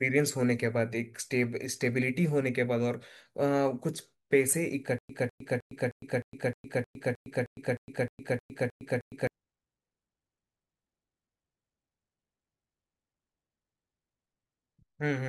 experience होने के बाद एक स्टेब स्टेबिलिटी होने के बाद और अ, कुछ पैसे इकट्ठे हम्म हम्म